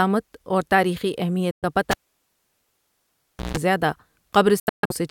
قدامت اور تاریخی اہمیت کا پتہ زیادہ قبرستانوں سے